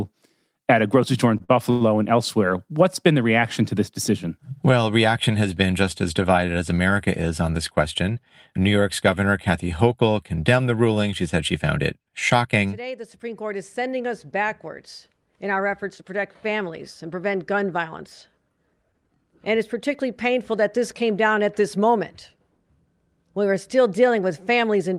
at a grocery store in Buffalo, and elsewhere. What's been the reaction to this decision? Well, reaction has been just as divided as America is on this question. New York's Governor Kathy Hochul condemned the ruling. She said she found it shocking. Today, the Supreme Court is sending us backwards in our efforts to protect families and prevent gun violence. And it's particularly painful that this came down at this moment we are still dealing with families in